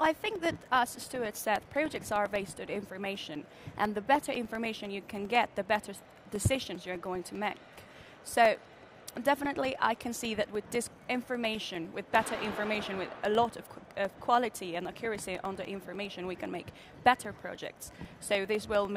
I think that, as Stuart said, projects are based on information. And the better information you can get, the better decisions you're going to make. So definitely I can see that with this information, with better information, with a lot of, qu of, quality and accuracy on the information, we can make better projects. So this will